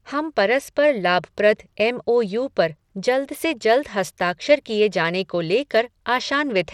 हम परस्पर लाभप्रद एम ओ यू पर जल्द से जल्द हस्ताक्षर किए जाने को लेकर आशान्वित